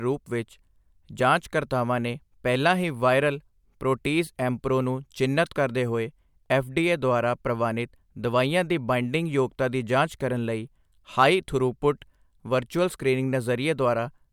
ਰੂਪ ਵਿੱਚ, ਜਾਂਚਕਰਤਾਵਾਂ ਨੇ ਪਹਿਲਾਂ ਹੀ ਵਾਈਰਲ ਪ੍ਰੋਟੀਜ਼ ਐਮਪ੍ਰੋ ਨੂੰ ਚਿੰਨਤ ਕਰਦੇ ਹੋਏ ਐੱਫ਼ਡੀਏ ਦੁਆਰਾ ਪ੍ਰਵਾਨਿਤ ਦਵਾਈਆਂ ਦੀ ਬਾਇੰਡਿੰਗ ਯੋਗਤਾ ਦੀ ਜਾਂਚ ਕਰਨ ਲਈ ਹਾਈ ਥਰੂਪੁੱਟ ਵਰਚੁਅਲ ਸਕ੍ਰੀਨਿੰਗ ਨਜ਼ਰੀਏ ਦੁਆਰਾ